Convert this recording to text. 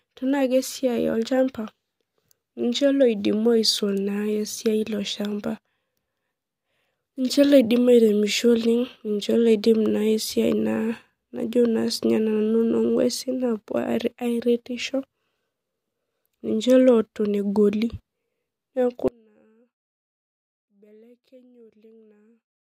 tanaa esiai olchamba ninche oidimu alang esiai iloshamba ninche loidim aremisho oleng ninche oidim esiai najobna nanu enongwesi apuo aretisho ninche loton egoli neaku